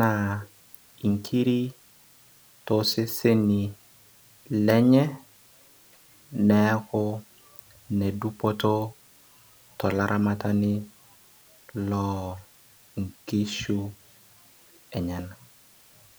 nkiri tooseseni lenye. neku ine dupoto tolaramati loo nkishu enyenak.